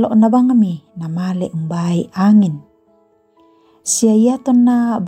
na bangami na male angin. Sia ia ton na